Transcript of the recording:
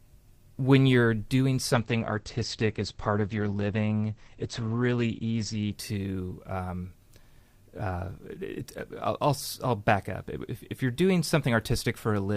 when you're doing something artistic as part of your living, it's really easy to. Um, uh, it, uh, I'll, I'll, I'll back up. If, if you're doing something artistic for a